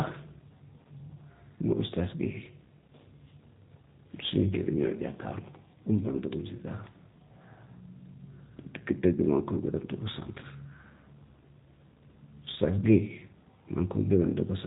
muy oustaz guèye suñu kër yi ñoo jàkkaarloo, umpantewuñ ci dara, dëgg-dëgg moom kooku daf di ko sant oustaz guèye maa ngi koy gërëm di ko